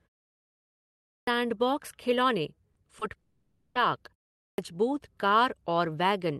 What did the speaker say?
sandbox खिलौने, footpath chalk, मजबूत car और वैगन,